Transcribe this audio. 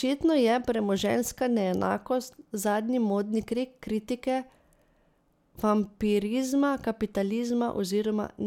očitno je premoženjska neenakost zadnji modni krik kritike vampirizma kapitalizma oziroma